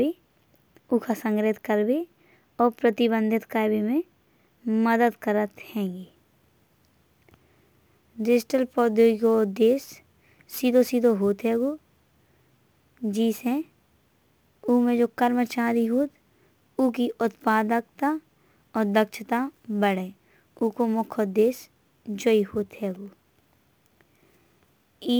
ऊका संग्रहित करबे और प्रतिबंधित करबे में मदद करत हैंगे। डिजिटल प्रोद्योगिकी को उद्देश्य सीधो सीधो होत हैंगो। जैसे ऊमे जो कर्मचारी होत ऊकी उत्पादकता। और दक्षता बढ़े ओको मुख्य उद्देश्य यही होत